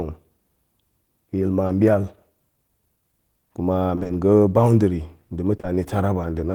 ga̱yil maamɓial, kuma men ga̱ boundary nda̱ mutane taraba nda̱